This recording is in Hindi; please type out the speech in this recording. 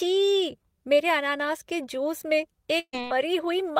छी! मेरे अनानास के जूस में एक मरी हुई